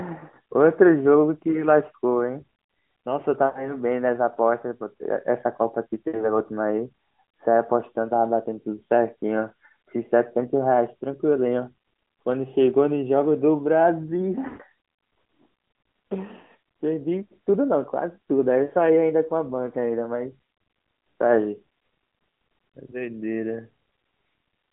Outro jogo que lascou, hein? Nossa, eu tava bem nas apostas. pô. Essa Copa que teve última aí. Saí apostando, tava batendo tudo certinho. Fiz 700 reais, tranquilinho. Quando chegou nos Jogos do Brasil, perdi tudo não, quase tudo. Aí eu saí ainda com a banca ainda, mas saí. Doideira.